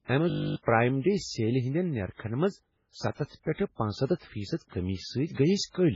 Amazon prime day سیلِہ ہٕندین نرخن منز سَتتَھ پیٹھہٕ پنژٔسَتتھ فی صد کمۍ سۭتۍ گٔیۍ أسۍ کٔلۍ